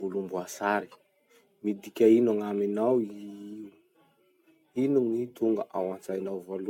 volomboasary. Midika ino gn'aminao io? Ino gny tonga ao antsainoao